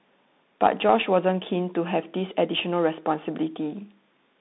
but Josh wasn't keen to have this additional responsibility